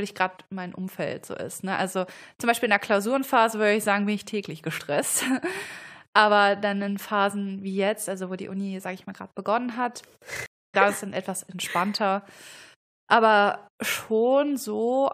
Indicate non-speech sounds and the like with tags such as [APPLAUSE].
gerade mein Umfeld so ist. Ne? Also zum Beispiel in der Klausurenphase würde ich sagen, bin ich täglich gestresst. [LAUGHS] Aber dann in Phasen wie jetzt, also wo die Uni, sage ich mal, gerade begonnen hat, da ist es dann etwas entspannter. Aber schon so